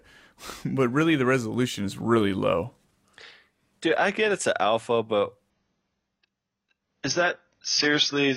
but really the resolution is really low. Dude, I get it's an alpha, but is that seriously